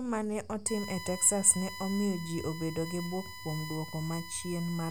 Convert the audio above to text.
ma ne otim e Texas ne omiyo ji obedo gi bwok kuom duoko ma chien mar